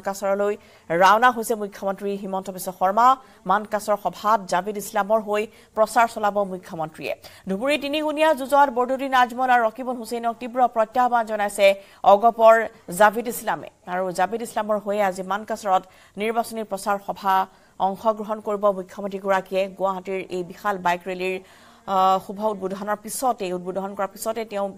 মানকাছৰলৈ ৰাওনা হৈছে মুখ্যমন্ত্ৰী হিমন্ত বিশ্ব শৰ্মা মানকাচৰ সভাত জাভেদ ইছলামৰ হৈ প্ৰচাৰ চলাব মুখ্যমন্ত্ৰীয়ে ধুবুৰী তিনিগুণীয়া যুঁজত বৰদুদ্দিন আজমল আৰু ৰকিবুল হুছেইনক তীব্ৰ প্ৰত্যাহ্বান জনাইছে অগপৰ জাভেদ ইছলামে আৰু জাভেদ ইছলামৰ হৈ আজি মানকাছৰত নিৰ্বাচনী প্ৰচাৰ সভা অংশগ্ৰহণ কৰিব মুখ্যমন্ত্ৰীগৰাকীয়ে গুৱাহাটীৰ এই বিশাল বাইক ৰেলীৰ সভা উদ্বোধনৰ পিছতে উদ্বোধন কৰাৰ পিছতে তেওঁ